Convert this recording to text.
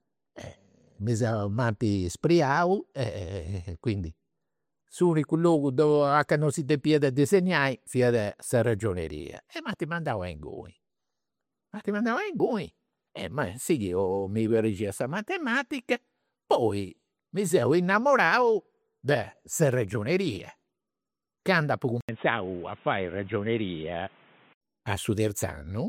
Mi seu, m'ant spriau e quindi s'unicu logu a ca non si disegnai fiat sa ragioneria. E m'ant mandau a inguni. M'ant mandau a inguni e m'at sighiu, mi praxiat sa matematica. Poi mi seu innamorau de sa ragioneria, candu apu a fai ragioneria, a su terz'annu,